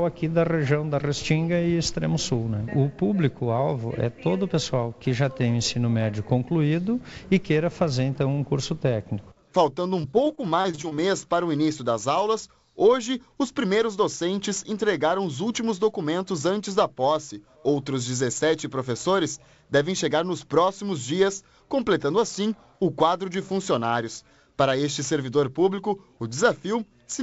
aqui da região da Restinga e Extremo Sul. Né? O público-alvo é todo o pessoal que já tem o ensino médio concluído e queira fazer então um curso técnico. Faltando um pouco mais de um mês para o início das aulas, Hoje, os primeiros docentes entregaram os últimos documentos antes da posse. Outros 17 professores devem chegar nos próximos dias, completando assim o quadro de funcionários. Para este servidor público, o desafio se